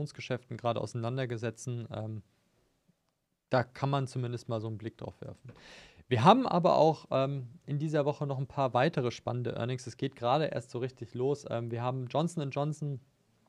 Optionsgeschäften gerade auseinandergesetzen. Ähm, da kann man zumindest mal so einen Blick drauf werfen. Wir haben aber auch ähm, in dieser Woche noch ein paar weitere spannende Earnings. Es geht gerade erst so richtig los. Ähm, wir haben Johnson Johnson,